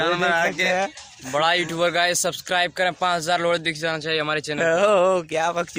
बड़ा यूट्यूबर का सब्सक्राइब करें पाँच हजार लोग दिख जाना चाहिए हमारे चैनल ओ, क्या